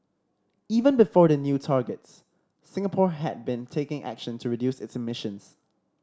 even before the new targets Singapore had been taking action to reduce its emissions